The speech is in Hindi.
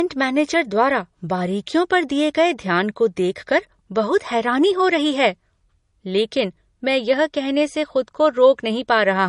मैनेजर द्वारा बारीकियों पर दिए गए ध्यान को देख कर बहुत हैरानी हो रही है, लेकिन मैं यह कहने से खुद को रोक नहीं पा रहा